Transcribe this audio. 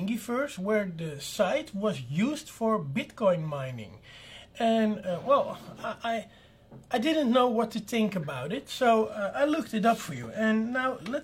Thingiverse where the site was used for Bitcoin mining. And uh, well, I, I I didn't know what to think about it, so uh, I looked it up for you. And now let's